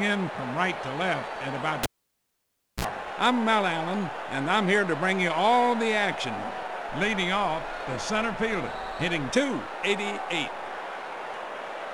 in from right to left at about I'm Mel Allen, and I'm here to bring you all the action. Leading off, the center fielder, hitting 288.